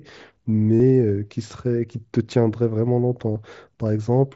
mais euh, qui seraient, qui te tiendraient vraiment longtemps. Par exemple,